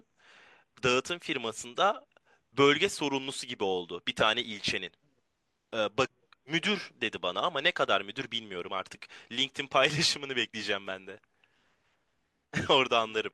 dağıtım firmasında bölge sorumlusu gibi oldu bir tane ilçenin. E, Bak müdür dedi bana ama ne kadar müdür bilmiyorum artık. LinkedIn paylaşımını bekleyeceğim ben de. Orada anlarım.